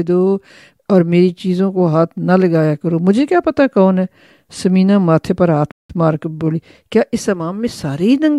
دو اور میری چیزوں کو ہاتھ نہ لگایا کرو مجھے کیا پتہ کون ہے سمینہ ماتھے پر ہاتھ مار کر بولی کیا اس امام میں سارے ہی ننگے